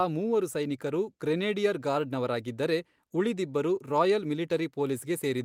ಆ ಮೂವರು ಸೈನಿಕರು ಗ್ರೆನೇಡಿಯರ್ ಗಾರ್ಡ್ನವರಾಗಿದ್ದರೆ, ಉಳಿದಿಬ್ಬರು ರಾಯಲ್ ಮಿಲಿಟರಿ ಪೊಲೀಸ್ಗೆ